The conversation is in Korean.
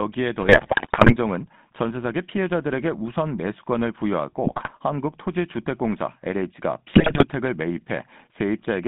여기에 더해 당정은 전세 사기 피해자들에게 우선 매수권을 부여하고 한국토지주택공사 LH가 피해 주택을 매입해 세입자에게